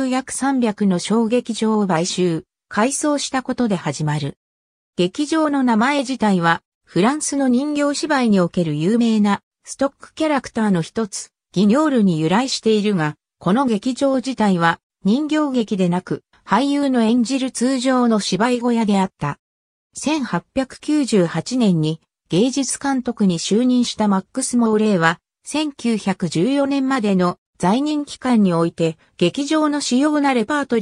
約300の小劇場を買収、改装したことで始まる。劇場の名前自体は、フランスの人形芝居における有名なストックキャラクターの一つ、ギニョールに由来しているが、この劇場自体は人形劇でなく、俳優の演じる通常の芝居小屋であった。1898年に芸術監督に就任したマックス・モーレイは、1914年までの在任期間において、劇場の主要なレパート